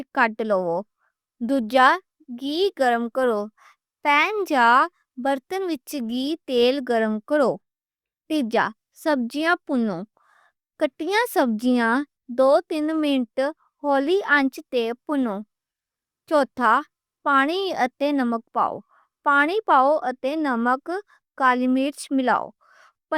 کاٹ لو۔ پین جا برتن وچ تیل یا گھی گرم کرو۔ سبزیاں پاؤ۔ کٹیاں سبزیاں دو-تِن منٹ ہولی آنچ تے پکاؤ۔ تھوڑا پانی پاؤ تے نمک، کالی مرچ ملاؤ۔